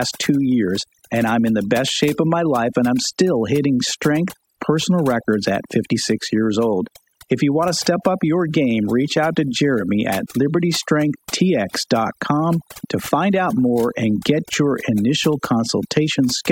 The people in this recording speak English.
two years, and I'm in the best shape of my life, and I'm still hitting strength personal records at 56 years old. If you want to step up your game, reach out to Jeremy at libertystrengthtx.com to find out more and get your initial consultation